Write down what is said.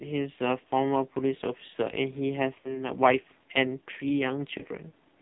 he's a former police officer and he has wife and three young children